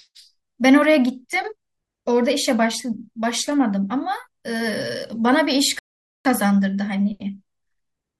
ben oraya gittim. Orada işe başla- başlamadım ama e, bana bir iş kazandırdı hani.